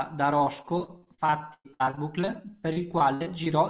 da Roscoe "Fatty" Arbuckle, per il quale girò